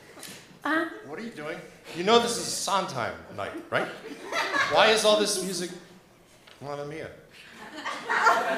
What are you doing? You know this is Sondheim night, right? Why is all this music Mamma mia.